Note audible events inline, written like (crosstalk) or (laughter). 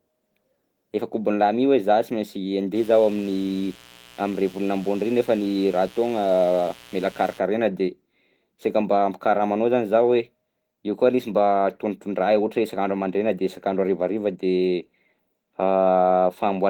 Efa kobon'lahy mi hoe za sy mainsy andeha zaho amin'ny am'ray volana ambony iry nefany raha taogna mila karakaraina de saika ampikaramanao zany za hoe io koa lesy mba tondrotondray ohatra hoe isak'andro mandraina de isak'andro harivariva de (hesitation) fa hamboatra